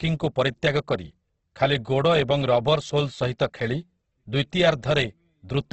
ପରିତ୍ୟାଗ କରି ଖାଲି ଗୋଡ଼ ଏବଂ ରବର ସୋଲ୍ ସହିତ ଖେଳି ଦ୍ୱିତୀୟାର୍ଦ୍ଧରେ ଦ୍ରୁତ